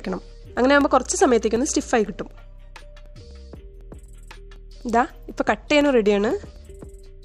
വെക്കണം അങ്ങനെ ആകുമ്പോൾ കുറച്ച് ഒന്ന് സ്റ്റിഫായി കിട്ടും ഇതാ ഇപ്പം കട്ട് ചെയ്യാനും റെഡിയാണ്